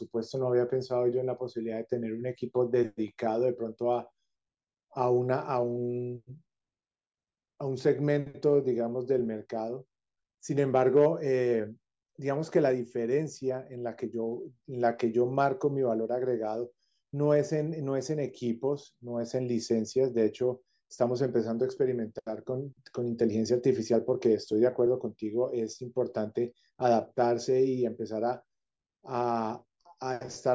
supuesto no había pensado yo en la posibilidad de tener un equipo dedicado de pronto a, a, una, a, un, a un segmento, digamos, del mercado Sin embargo, eh, digamos que la diferencia en la que yo, en la que yo marco mi valor agregado no es en, no es en equipos, no es en licencias. De hecho, estamos empezando a experimentar con, con inteligencia artificial porque estoy de acuerdo contigo, es importante adaptarse y empezar a a, a estar